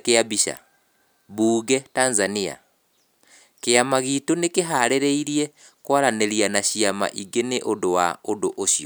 kia mbica, Bunge/Tanzania: Kiama gitũ nĩkĩharĩirie kwaranĩria na ciama ingĩ nĩ ũndũ wa ũndũ ũcio.